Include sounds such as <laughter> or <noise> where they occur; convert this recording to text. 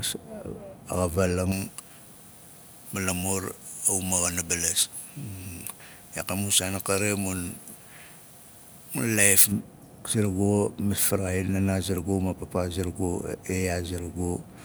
sa- a xavaling ma lamur a uma xana balas <hesitation> iyaak a mu saan a kari a mun mu laaif surugu ma faraxai wan naanaa zurugu ma papaa zurugu yeyaa zurugu